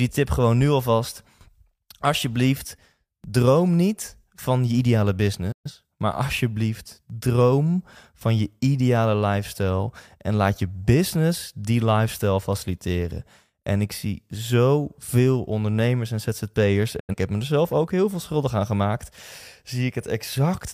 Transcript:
die tip gewoon nu alvast. Alsjeblieft, droom niet van je ideale business. Maar alsjeblieft, droom van je ideale lifestyle en laat je business die lifestyle faciliteren. En ik zie zoveel ondernemers en ZZP'ers, en heb me er zelf ook heel veel schuldig aan gemaakt, zie ik het exact